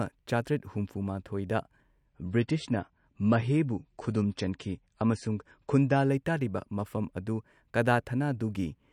ꯆꯥꯇ꯭ꯔꯦꯠ ꯍꯨꯝꯐꯨ ꯃꯥꯊꯣꯏꯗ ꯕ꯭ꯔꯤꯇꯤꯁꯅ ꯃꯥꯍꯦꯕꯨ ꯈꯨꯗꯨꯝ ꯆꯟꯈꯤ꯫ ꯑꯃꯁꯨꯡ ꯈꯨꯟꯗꯥ ꯂꯩꯇꯥꯔꯤꯕ ꯃꯐꯝ ꯑꯗꯨ ꯀꯗꯥꯊꯅꯥꯗꯨꯒꯤ